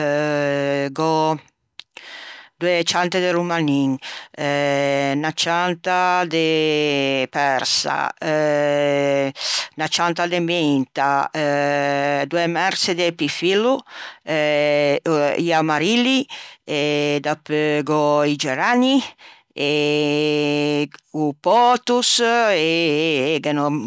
gh'ò doe ciante de romanin, unna cianta de persa, unna cianta de menta, doe merse de epifillo, i amarilli e dapeu gh'ò i geranni e o potos e ghe n'ò un